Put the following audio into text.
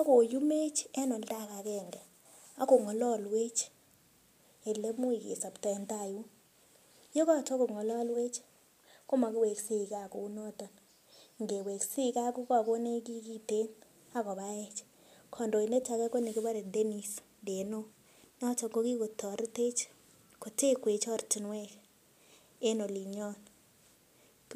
kobakoyumech en oldo agenge akong'ololwech elemuch kesopto en taa yuun, yekotwo kong'ololwech komokiweksei gaa kounoton ngeweksei gaa kokakonech kiy kiten akobaech. Kandoindet age ko nekibore Dennis Deno noton kokikotoretech kotekwech ortinwek en olinyon.